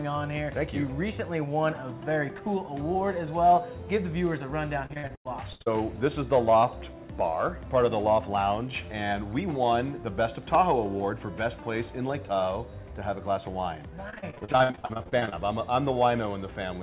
on here. Thank you. You recently won a very cool award as well. Give the viewers a rundown here at the loft. So this is the loft bar, part of the Loft Lounge, and we won the Best of Tahoe Award for Best Place in Lake Tahoe to have a glass of wine. Nice. Which I'm, I'm a fan of. I'm, a, I'm the wino in the family